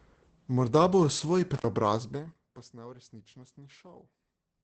Morda bo o svoji preobrazbi posnel resničnostni šov.